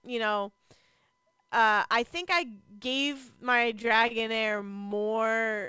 you know, uh, I think I gave my Dragonair more